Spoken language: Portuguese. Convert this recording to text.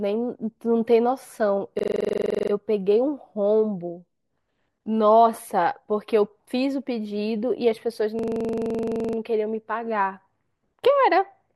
nem, tu não tem noção, eu peguei um rombo. Nossa, porque eu fiz o pedido e as pessoas não queriam me pagar. Era